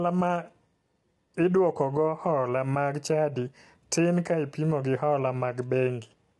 ma iduokogo hola mag chadi tin ka ipimo gi hola mag bengi